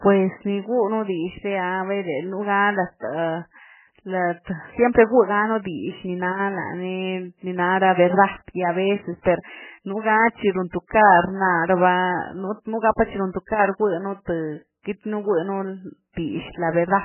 Pues ni bgui nú dix re’a baide nú ga lat- lat, siempre gygui ganú dix ni na la ni, ni ná ra verdad gy, a veces per nú ga chi run tuckar ná raba nú gap a chi run tucar guë nú th, queity nú guë nu dix la verdad